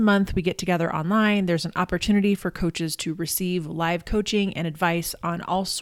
month, we get together online. There's an opportunity for coaches to receive live coaching and advice on all